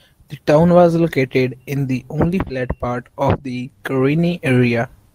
The town was located in the only flat part of the Karenni area.